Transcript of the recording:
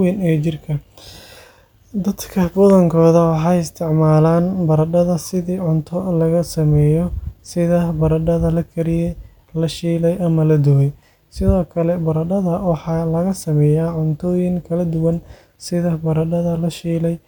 weyn ee jirka. Dadka badankood waxay isticmaalaan baradhada sidii cunto laga sameeyo, sida baradhada la kariyey, la shiilay, ama la dubay. Sidoo kale, baradhada waxaa laga sameeyaa cuntooyin kala duwan sida baradhada la shiilay